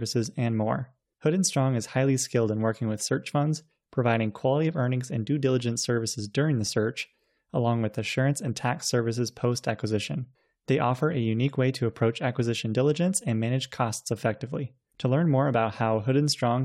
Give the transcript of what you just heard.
services, and more. Hood & Strong is highly skilled in working with search funds, providing quality of earnings and due diligence services during the search, along with assurance and tax services post acquisition. They offer a unique way to approach acquisition diligence and manage costs effectively. To learn more about how Hood and Strong